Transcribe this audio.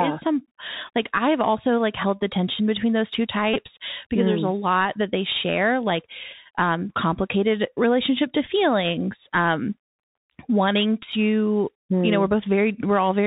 yeah. is some like I've also like held the tension between those two types because mm. there's a mm. lot that they share like um complicated relationship to feelings um wanting to mm. you know we're mm. both very we're all very